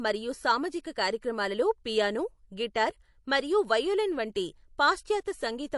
మరియు సామాజిక కార్యక్రమాలలో పియానో, గిటార్ మరియు వయోలిన్ వంటి పాశ్చాత్య సంగీత